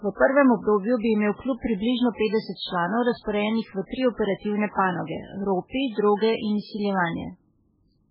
V prvem obdobju bi imel klub približno petdeset članov, razporejenih v tri operativne panoge: 'ropi', 'droge' in 'izsiljevanje'.